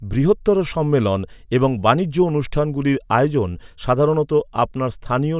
বৃহত্তর সম্মেলন এবং বাণিজ্য অণুষ্ঠানগুলির আয়োজন সাধারণত আপনার স্থানীয়